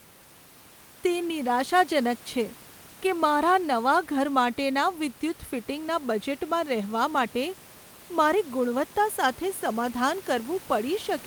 તે નિરાશાજનક છે કે મારા નવા ઘર માટેના વિદ્યુત ફિટિંગના બજેટમાં રહેવા માટે મારે ગુણવત્તા સાથે સમાધાન કરવું પડી શકે